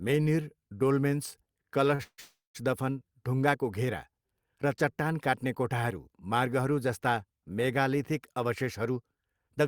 menhir, dolmens, कलश दफन, ढुङ्गाको घेरा र चट्टान काट्ने कोठाहरू, मार्गहरू जस्ता मेगालिथिक अवशेषहरू